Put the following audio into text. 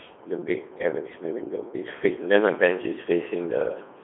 the big advertisement window is then then my bench is facing the